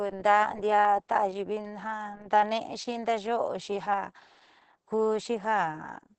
ndiaa ta ayiivi ja ndaane'exi nda'ayo'oxi ja kuxi